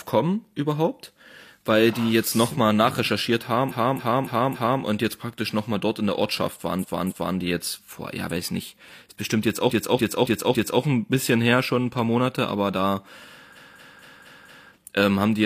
kommen überhaupt. Weil die jetzt nochmal nachrecherchiert haben und jetzt praktisch nochmal dort in der Ortschaft waren, die jetzt vor, ja, weiß nicht, ist bestimmt jetzt auch ein bisschen her, schon ein paar Monate, aber da ähm, haben die